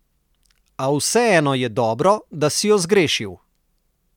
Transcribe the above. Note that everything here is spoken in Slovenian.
A vseeno je dobro, da si jo zgrešil.